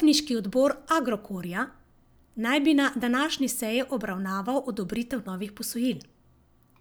Upniški odbor Agrokorja naj bi na današnji seji obravnaval odobritev novih posojil.